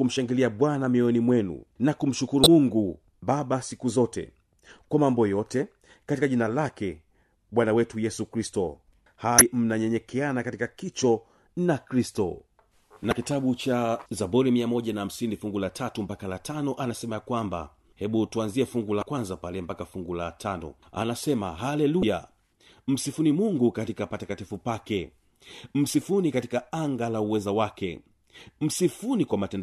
kumshangilia bwana mioyoni mwenu na kumshukuru mungu baba siku zote kwa mambo yote katika jina lake bwana wetu yesu kristo hali mnanyenyekeana katika kicho na kristo na kitabu cha zaburi 150 fungu la tatu mpaka la tano anasema ya kwamba hebu tuanzie fungu la kwanza pale mpaka fungu la tano anasema haleluya msifuni mungu katika patakatifu pake msifuni katika anga la uweza wake msifuni kwa matendo